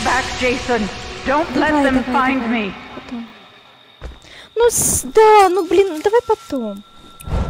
back, Jason. Don't let them давай, find давай. me. Потом. Ну с... да, ну блин, давай потом.